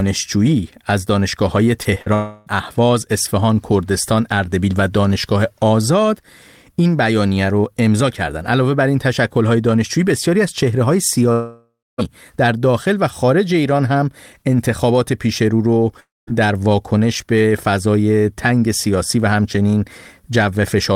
دانشجویی از دانشگاه های تهران، اهواز، اصفهان، کردستان، اردبیل و دانشگاه آزاد این بیانیه رو امضا کردن علاوه بر این تشکل‌های دانشجویی بسیاری از های سیاسی در داخل و خارج ایران هم انتخابات پیشرو رو در واکنش به فضای تنگ سیاسی و همچنین جو فشار